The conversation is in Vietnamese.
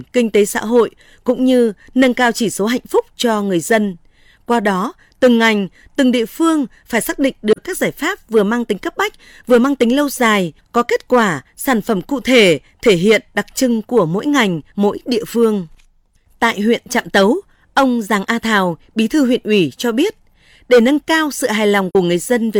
kinh tế xã hội cũng như nâng cao chỉ số hạnh phúc cho người dân. Qua đó, từng ngành, từng địa phương phải xác định được các giải pháp vừa mang tính cấp bách, vừa mang tính lâu dài, có kết quả, sản phẩm cụ thể, thể hiện đặc trưng của mỗi ngành, mỗi địa phương. Tại huyện Trạm Tấu, ông Giàng A Thào, bí thư huyện ủy cho biết, để nâng cao sự hài lòng của người dân về